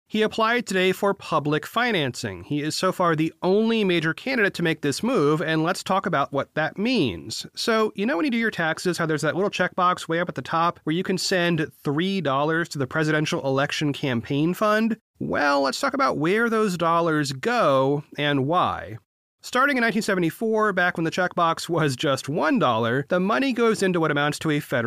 He applied today for public financing. He is so far the only major candidate to make this move, and let's talk about what that means. So, you know when you do your taxes, how there's that little checkbox way up at the top where you can send $3 to the Presidential Election Campaign Fund? Well, let's talk about where those dollars go and why. Starting in 1974, back when the checkbox was just $1, the money goes into what amounts to a federal